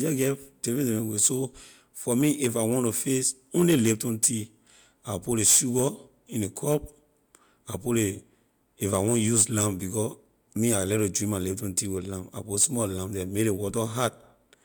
just get different different way so for me if I want to fix only lipton tea I will put ley sugar in ley cup I will put ley if I want use lime because me I like to drink my lipton tea with lime I put small lime the make ley water hot